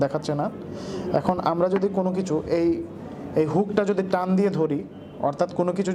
দেখাচ্ছে না এখন আমরা যদি কোনো কিছু এই এই হুকটা যদি টান দিয়ে ধরি অর্থাৎ কোনো কিছু